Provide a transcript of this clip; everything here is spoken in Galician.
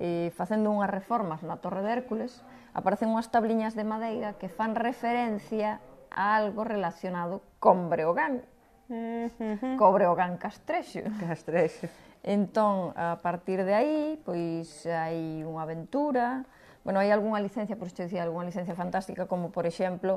eh, facendo unhas reformas na Torre de Hércules, aparecen unhas tabliñas de madeira que fan referencia a algo relacionado con Breogán, uh mm-hmm. -huh. co Breogán Castrexo. Castrexo. Entón, a partir de aí, pois hai unha aventura, bueno, hai algunha licencia, por isto dicía, algunha licencia fantástica, como por exemplo,